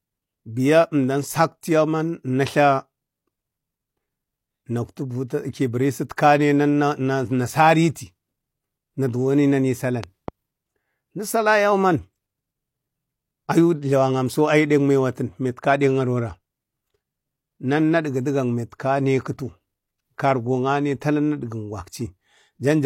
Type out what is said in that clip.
biya emda sakti yauman nu tla nantla buta kibərisən kane nan na na na sariti. Nə duwan na ni salana ni salan yauman ayu jlawang so ayu deng miyuwatin metka deng arora nan nadgi du gang metka neketu kalgil nane tala nadgo dun gwakci janja